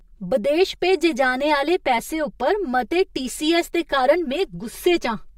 बदेश भेजे जाने आह्‌ले पैसे उप्पर मते टी. सी. ऐस्स. दे कारण में गुस्से च आं।